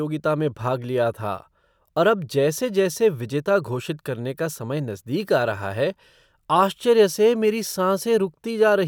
में भाग लिया था और अब जैसे जैसे विजेता घोषित करने का समय नज़दीक आ रहा है, आश्चर्य से मेरी साँसे रुकती जा रही